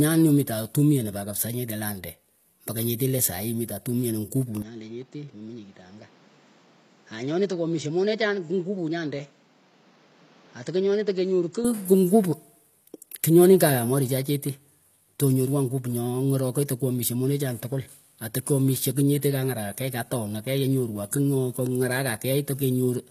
nyannyohmitan tumienapa kabisa nyeteh le ander mpaka nyeteh le sahii mitan tumienah nyan lenyeteh mominyeh kitangah anyonih tekuhomishah monechan kih nguvu nyander atekunyoni kenyoruh kigh kunguvu kngonih kaan morihchan cheteh toh nyorwah nguvu nyoh ngorokay to kwamishah monechan tkul atekyomishah knyeteh kangarakakeyh katoanan keyh anyorwah kigh nyor kongarakah keyh tekenyoruh